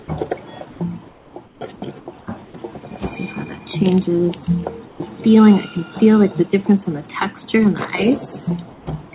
see how that changes the feeling. I can feel like the difference on the texture and the ice.